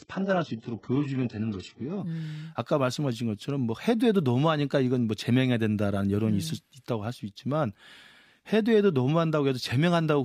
판단할 수 있도록 보여주면 되는 것이고요. 음. 아까 말씀하신 것처럼 뭐 해도 해도 너무하니까 이건 뭐 제명해야 된다라는 여론이 음. 있을, 있다고 할 수 있지만 해도 해도 너무한다고 해서 제명한다고